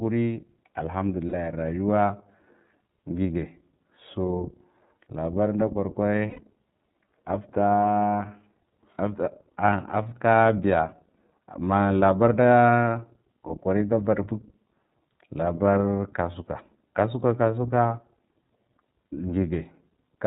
hakuri alhamdulillah rayuwa ngige so labar nda kwakware afta, afta, ah afkabi ya ma labarda na kwakwaring da barbug labar kasuka, kasuka, kasuka ngige